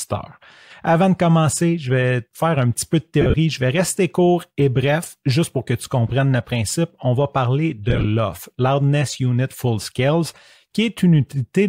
auditeurs. Avant de commencer, je vais faire un petit peu de théorie. Je vais rester court et bref, juste pour que tu comprennes le principe. On va parler de l'OFF, Loudness Unit Full Scales, qui est une unité